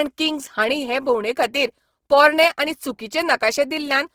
and Kings हांणी हे भोंवडेखातीर पोरणे आनी चुकीचे नकाशे दिल्ल्यान